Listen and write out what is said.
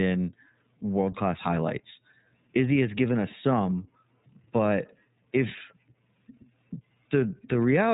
in world class highlights. Izzy has given us some, but if the the reality